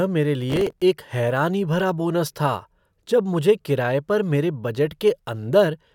मेरे लिए एक हैरानी भरा बोनस था जब मुझे किराए पर मेरे बजट के अंदर